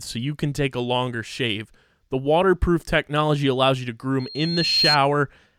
so you can take a longer shave. The waterproof technology allows you to groom in the shower,